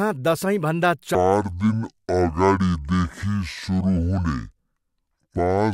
दसैँभन्दा चार दिन अगाडिदेखि सुरु हुने पाँच